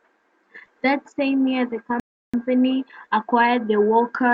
That same year, the company acquired the Walkerhill